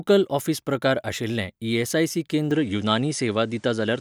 local office प्रकार आशिल्लें ESIC केंद्र युनानी सेवा दिता जाल्यार